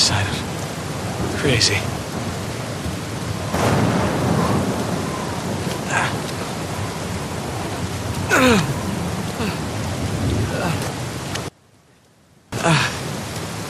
sign of... Crazy.